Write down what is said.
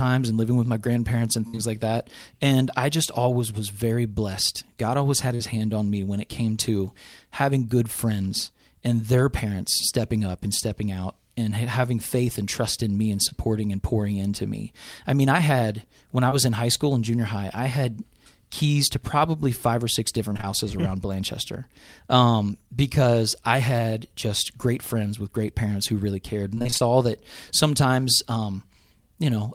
times and living with my grandparents and things like that. And I just always was very blessed. God always had his hand on me when it came to having good friends and their parents stepping up and stepping out and having faith and trust in me and supporting and pouring into me. I mean, I had when I was in high school and junior high, I had keys to probably five or six different houses hmm. around Blanchester um, because I had just great friends with great parents who really cared, and they saw that sometimes. Um, you know,